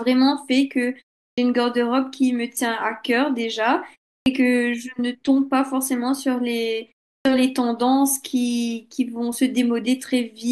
vraiment fait que une garde-robe qui me tient à cœur déjà et que je ne tombe pas forcément sur les, sur les tendances qui, qui vont se démoder très